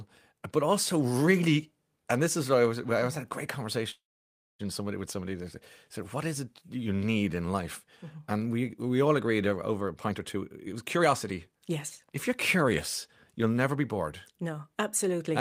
but also really. And this is what I was. I was had a great conversation somebody with somebody that said, "What is it you need in life?" Mm-hmm. And we we all agreed over a pint or two. It was curiosity. Yes. If you're curious, You'll never be bored. No, absolutely. And